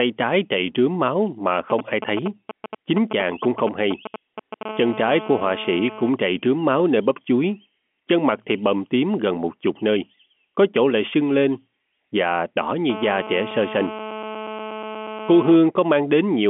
tay trái chảy rướm máu mà không ai thấy, chính chàng cũng không hay. Chân trái của họa sĩ cũng chảy rướm máu nơi bắp chuối, chân mặt thì bầm tím gần một chục nơi, có chỗ lại sưng lên và đỏ như da trẻ sơ sinh. Cô Hương có mang đến nhiều